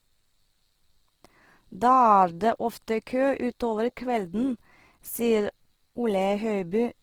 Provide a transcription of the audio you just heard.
Da er det ofte kø utover kvelden, sier Ole Høiby,